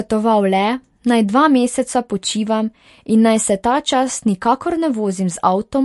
svetoval le, naj dva meseca počivam in naj se ta čas nikakor ne vozim z avtom